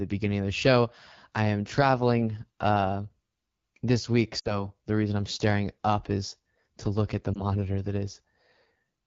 the beginning of the show. I am traveling uh, this week, the reason I'm staring up is to look at the monitor that is